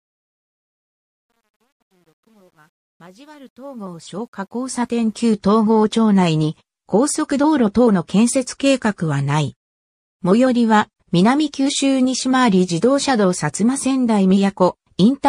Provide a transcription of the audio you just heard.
号と県道46号が交わる統合消火交差点旧統合町内に高速道路等の建設計画はない。最寄りは南九州西回り自動車道薩摩仙台都インタ